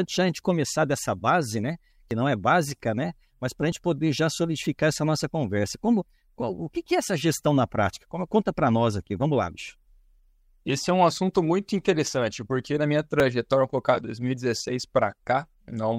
já a gente começar dessa base, né? Que não é básica, né? Mas para a gente poder já solidificar essa nossa conversa. Como, qual, o que, que é essa gestão na prática? Como, conta para nós aqui. Vamos lá, bicho. Esse é um assunto muito interessante, porque na minha trajetória, vou colocar 2016 para cá, não